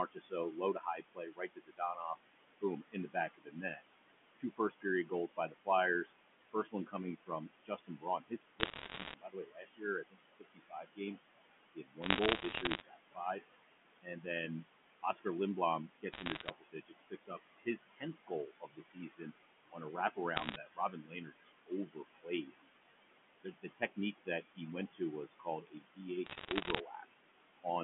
Marchessault, low to high play, right to Dadonov, boom, in the back of the net. Two first period goals by the Flyers. First one coming from Justin Braun, his fifth of the season. By the way, last year, I think in 55 games, he had one goal. This year, he's got five. And then Oskar Lindblom gets into double digits, picks up his 10th goal of the season on a wraparound that Robin Lehner just overplayed. He the, the technique that he went to was called a VH overlap on